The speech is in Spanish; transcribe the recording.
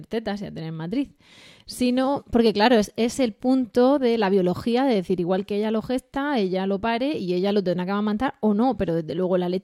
tetas y a tener matriz. Sino, porque claro, es, el punto de la biología, de decir, igual que ella lo gesta, ella lo pare y ella lo tendrá que amamantar o no, pero desde luego la leche